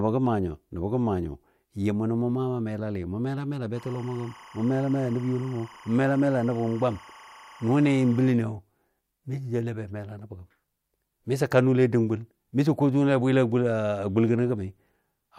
nəbɔ ga maa nyo, nəbɔ ga maa nyo. Yɨm mʊnɔ mʊ maa maa melali mʊ mela mela betilɔmʊi gəm, mela mela nəb youligɔ gəm, mela mela nəbɔ gəm gwam. Nʊni bələniyo miso jelle be mela nəbɔ gəm. Miso ka nule a dəng gul, miso ko jʊnile bwile a gul gul gənɔ gəmi a